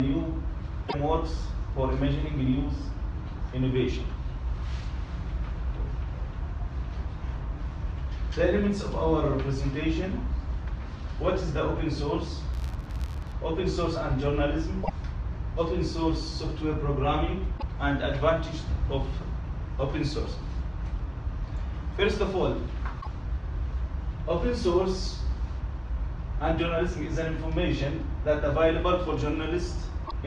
new frameworks for imagining news innovation? The elements of our presentation, what is the open source, open source and journalism, open source software programming, and advantage of open source. First of all, open source and journalism is an information that available for journalists in